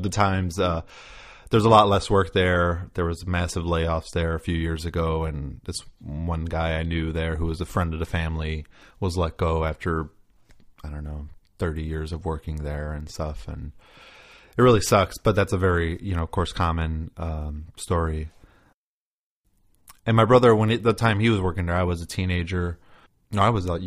the times. Uh, there's a lot less work there. There was massive layoffs there a few years ago, and this one guy I knew there who was a friend of the family was let go after I don't know thirty years of working there and stuff, and it really sucks, but that's a very you know, of course, common um, story. And my brother, when the time he was working there, I was a teenager. No, I was uh,